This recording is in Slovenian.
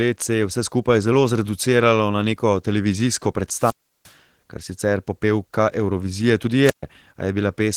let se je vse skupaj zelo zreduciralo na neko televizijsko predstavo, kar sicer popevka Evrovizije tudi a je bila